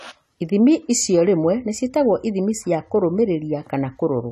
Ithimi icio rĩmwe nĩ ciĩtagwo ithimi cia kũrũmĩrĩria kana kũrorũo.